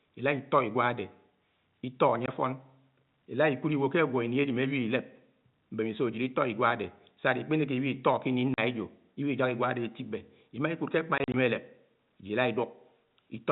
Ila itọ igwa adẽ itò anye q fòn ila ikúd ibo ke agwo ini edim awihi ilep mbemiso ajid itọ igwá adé sa ade ikpi neke ibi itọ kini nna ejo iwihi yak igwa ade atibe, imaa ikud ke akpa elim alép ajid ila idûk ito,